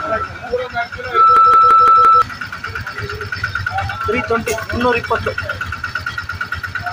three twenty ಇನ್ನೂರ ಇಪ್ಪತ್ತು